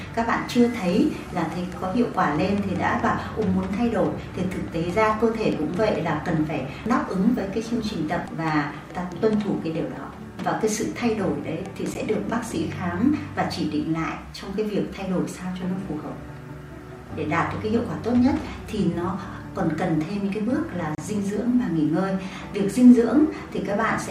các bạn chưa thấy là thấy có hiệu quả lên thì đã và ủng muốn thay đổi thì thực tế ra cơ thể cũng vậy là cần phải đáp ứng với cái chương trình tập và ta tuân thủ cái điều đó và cái sự thay đổi đấy thì sẽ được bác sĩ khám và chỉ định lại trong cái việc thay đổi sao cho nó phù hợp để đạt được cái hiệu quả tốt nhất thì nó còn cần thêm cái bước là dinh dưỡng và nghỉ ngơi việc dinh dưỡng thì các bạn